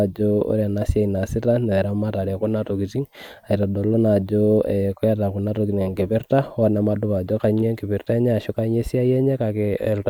ajo ore enasiai naasita na eramatare ekuna tokitin nitodolu naajo keeta kuna tokitin enkipirta o namadol ajo kanyio enkipirta enye kanyio esiai enye kake